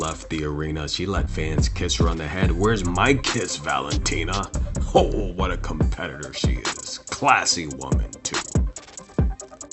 left the arena. She let fans kiss her on the head. Where's my kiss, Valentina? Oh, what a competitor she is. Classy woman, too.